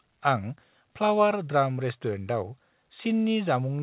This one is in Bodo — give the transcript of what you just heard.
आं फ्लावर ड्राम रेस्टुरेन्टआव चिननि जामुंनि